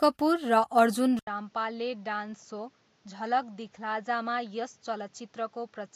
कपुर र अर्जुन रामपालले dance show Jhalak दिखलाजामा यस चलचित्रको